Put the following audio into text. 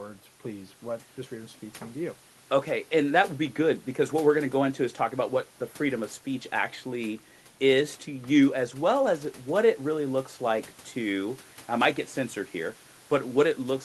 words, please. What does freedom of speech mean to you? Okay, and that would be good because what we're going to go into is talk about what the freedom of speech actually is to you, as well as what it really looks like to. I might get censored here, but what it looks